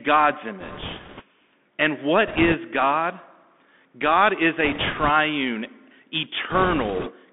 God's image. And what is God? God is a triune, eternal